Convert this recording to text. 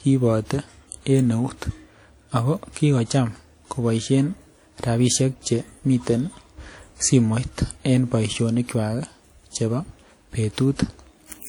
cheibote, en eut ako kikocham kiboisien chemiten simoit en boisionik kuak ih chebo betut